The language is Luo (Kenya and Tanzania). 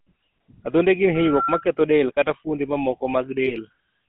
Adhonde gin hinyruoge ma ketho del kata fuonde mamoko mag del.